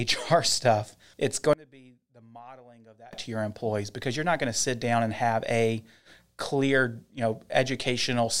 HR stuff, it's going to be the modeling of that to your employees because you're not going to sit down and have a clear, you know, educational